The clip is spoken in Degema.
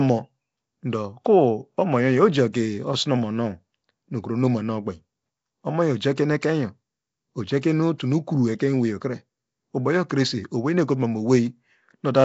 omo ndo ku omonyo ijaken osinomonow nu kru onomanownkpey omonyo ojakem ekeinyo ojaken tunu ukur ekeinyo ewekre uboyo krese owey nu ekotumano owey nota